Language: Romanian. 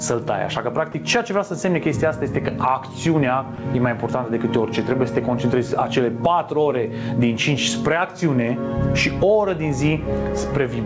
să-l tai. Așa că, practic, ceea ce vreau să însemne chestia asta este că acțiunea e mai importantă decât orice. Trebuie să te concentrezi acele 4 ore din 5 spre acțiune și o oră din zi spre